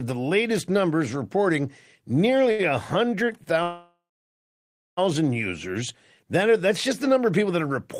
of the latest numbers reporting, nearly 100,000 users, that are, that's just the number of people that are